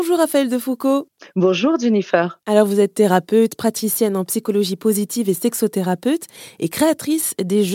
Bonjour Raphaël de Foucault. Bonjour Jennifer. Alors vous êtes thérapeute, praticienne en psychologie positive et sexothérapeute et créatrice des